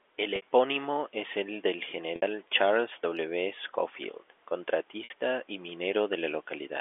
El epónimo es del General Charles W. Scofield, contratista y minero de la localidad.